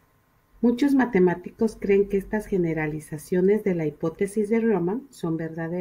Muchos matemáticos creen que estas generalizaciones de la hipótesis de Riemann son verdaderas.